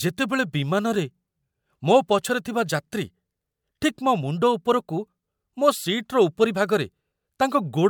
ଯେତେବେଳେ ବିମାନରେ ମୋ ପଛରେ ଥିବା ଯାତ୍ରୀ ଠିକ୍ ମୋ ମୁଣ୍ଡ ଉପରକୁ ମୋ ସିଟ୍‌ର ଉପରିଭାଗରେ ତାଙ୍କ